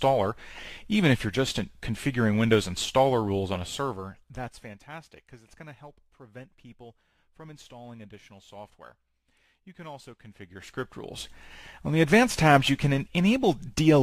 installer. Even if you're just configuring Windows installer rules on a server, that's fantastic because it's going to help prevent people from installing additional software. You can also configure script rules. On the advanced tabs, you can en enable DLL